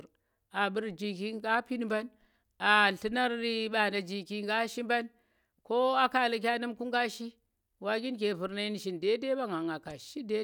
aa mɓu̱u̱r jiiki nga pit mbang a nllu̱nar mɓanda jiiki nga shi mbang, ko a kala kya nu̱m nga shi wa ɗyi nu̱ke vu̱r na ye nu̱zhin dai dai mɓanga, nga ka shi daidai